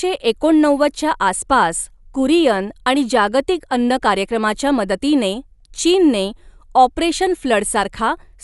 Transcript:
एकोणनव्वदच्या आसपास, कुरियन आणि जागतिक अन्न कार्यक्रमाच्या मदतीने चीनने, ऑपरेशन फ्लडसारखा